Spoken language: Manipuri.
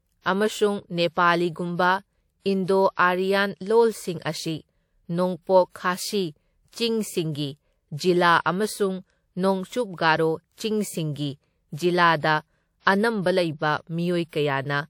ꯑꯃꯁꯨꯡ ꯅꯦꯄꯥꯂꯤꯒꯨꯝꯕ ꯏꯟꯗꯣ ꯑꯥꯔꯤꯌꯥꯟ ꯂꯣꯜꯁꯤꯡ ꯑꯁꯤ ꯅꯣꯡꯄꯣꯛ ꯈꯥꯁꯤ ꯆꯤꯡꯁꯤꯡꯒꯤ ꯖꯤꯂꯥ ꯑꯃꯁꯨꯡ ꯅꯣꯆꯨꯞ ꯒꯔꯣ ꯆꯤꯡꯁꯤꯡꯒꯤ ꯖꯤꯂꯥꯗ ꯑꯅꯝꯕ ꯂꯩꯕ ꯃꯤꯑꯣꯏ ꯀꯌꯥꯅ